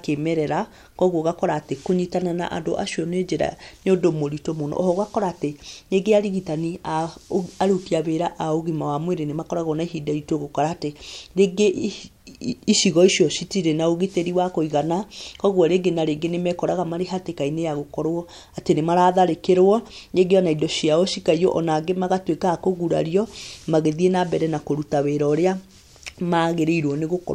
kĩmerera, koguo ũgakora atĩ kũnyitanĩra na andũ acio nĩ njĩra, nĩ ũndũ ũmwe mũritũ mũno, oho ũgakora atĩ, rĩngĩ arigitani a aruti a wĩra a ũgima wa mwĩrĩ nĩmakoragwo na ihinda gũkora atí, rĩngĩ icigo icio citirĩ na ũgitĩri wa kũigana, koguo rĩngĩ na rĩngĩ nĩmekoraga me hatĩka-iní ya gũkorwo atĩ nĩmaratharĩkĩrwo rĩngĩ ona indo ciao cikaiywo ona angĩ magatwĩka a kũgurario, magĩthiĩ nambere na kũruta wĩra ũrĩa magĩrĩirwo nĩgũkorwo